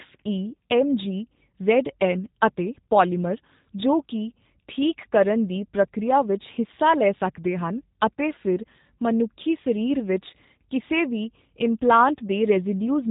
FE, M G, Z N, ਅਤੇ polymer, ਜੋ ਕੀ ਠੀਕ ਕਰਨ ਦੀ ਪ੍ਰਕਿਰਿਆ ਵਿੱਚ ਹਿੱਸਾ ਲੈ ਸਕਦੇ ਹਨ ਅਤੇ ਫਿਰ ਮਨੁੱਖੀ ਸਰੀਰ ਵਿੱਚ ਕਿਸੇ ਵੀ ਇੰਪਲਾਂਟ ਦੇ ਰੇਜ਼ੀਡਿਊਜ਼